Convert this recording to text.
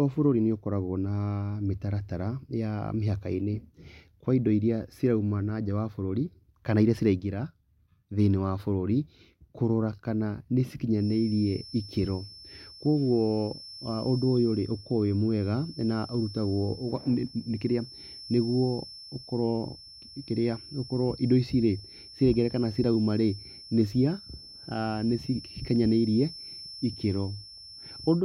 o bũrũri nĩ ũkoragwo na mĩtaratara ya mĩhaka-inĩ kwa indo iria cirauma na nja wa bũrũri kana iria ciraingĩra thĩiniĩ wa bũrũri, kurora kana nĩ cikinyanĩirie ikĩro. Koguo ũndũ ũyũ rĩ ũkoragwo wĩ mwega, na ũrutagwo nĩ kĩrĩa nĩguo gũkorwo, nĩguo kĩrĩa indo ici rĩ ciraingĩra kana cirauma rĩ nĩ cia nĩ cikinyanĩirie ikĩro. Ũndũ